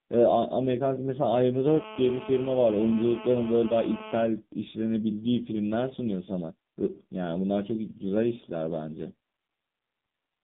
Ya da A- Amerikan mesela A24 diye bir firma var. Oyunculukların böyle daha içsel işlenebildiği filmler sunuyor sana. Yani bunlar çok güzel işler bence.